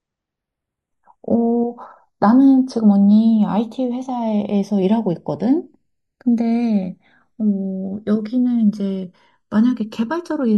어, 나는 지금 언니 IT 회사에서 일하고 있거든? 근데, 어, 여기는 이제 만약에 개발자로